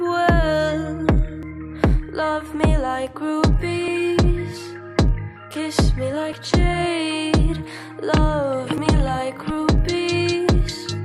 well. Love me like rubies, kiss me like jade.